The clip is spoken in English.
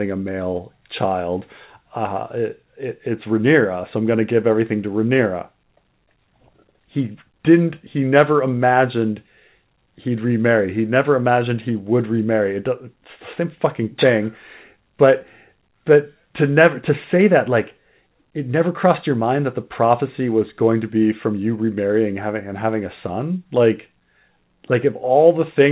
a male child. Uh, it, it, it's Rhaenyra, so I'm going to give everything to Rhaenyra. He didn't. He never imagined he'd remarry. He never imagined he would remarry. It does, it's the same fucking thing, but but to never to say that like it never crossed your mind that the prophecy was going to be from you remarrying having and having a son like like if all the things